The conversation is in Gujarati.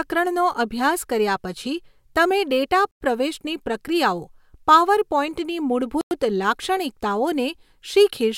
પ્રકરણનો અભ્યાસ કર્યા પછી તમે ડેટા પ્રવેશની પ્રક્રિયાઓ, પાવરપોઇન્ટની મૂળભૂત લાક્ષણિકતાઓને શીખી